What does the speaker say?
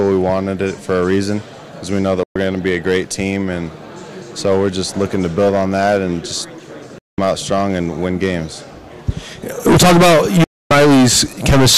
We wanted it for a reason, because we know that going to be a great team, and so we're just looking to build on that and just out strong and win games. We talk about you Riley's chemistry.